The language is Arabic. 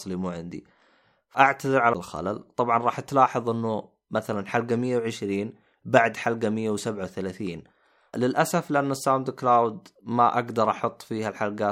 مو عندي اعتذر على الخلل طبعا راح تلاحظ انه مثلا حلقه 120 بعد حلقه 137 للاسف لان الساوند كلاود ما اقدر احط فيها الحلقات